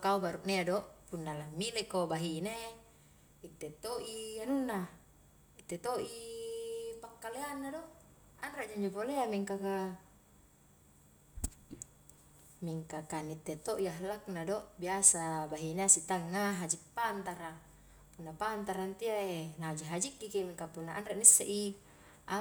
kau baru'nea do, lamileko bahine, itte to i anunna, itte to i pakkaleangna do, anreja injo pole mingka ka, mingka ka ni itte to i akhlakna do, biasa bahine a sitanga haji pantara, punna pantara intu iya na haji-hajikkiki, mingka punna anre ni issei